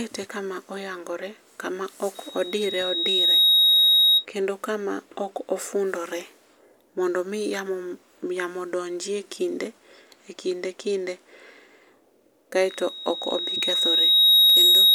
Ikete kama oyangore, kama oko odire odire. Kendo kama ok ofundore, mondo omi yamo yamo odonjie kinde ekinde kinde kaeto ok obi kethore. kendo